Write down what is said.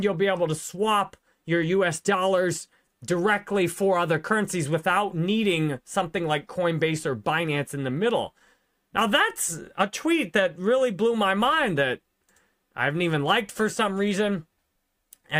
you'll be able to swap your US dollars directly for other currencies without needing something like Coinbase or Binance in the middle. Now, that's a tweet that really blew my mind that I haven't even liked for some reason, and